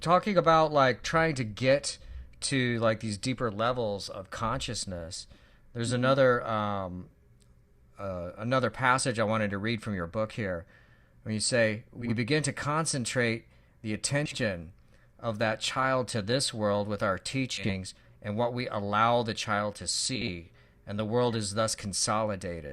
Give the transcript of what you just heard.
talking about like trying to get – to like these deeper levels of consciousness, there's mm-hmm. another um, uh, another passage I wanted to read from your book here, when you say we begin to concentrate the attention of that child to this world with our teachings and what we allow the child to see, and the world is thus consolidated.